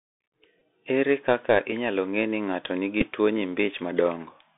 Ere kaka inyalo ng'e ni ng'ato nigi tuwo nyimbi ich madongo?